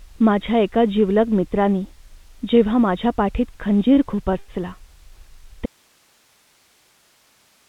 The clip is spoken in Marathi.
माझ्या एका जिवलग मित्रानी जेव्हा माझ्या पाठीत खंजीर खुपसला